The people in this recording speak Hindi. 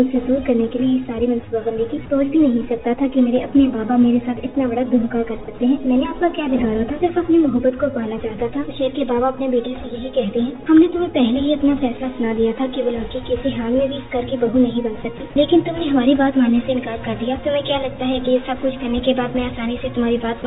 मुझसे दूर करने के लिए सारी मनसूबाबंदी की सोच भी नहीं सकता था की मेरे अपने बाबा मेरे साथ इतना बड़ा धोखा कर सकते हैं मैंने आपका क्या बिगाड़ा था सिर्फ अपनी मोहब्बत को पाना चाहता था शेर के बाबा अपने बेटे ऐसी यही कहते हैं हमने तुम्हें पहले ही अपना फैसला सुना दिया था की वो लड़की किसी हाल में भी इस करके बहू नहीं बन सकती लेकिन तुमने हमारी बात मानने ऐसी इनकार कर दिया तुम्हें तुम्हें क्या लगता है कि ये सब कुछ करने के बाद मैं आसानी से तुम्हारी बात